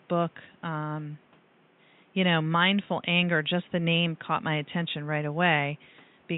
book. Um, you know, mindful anger. Just the name caught my attention right away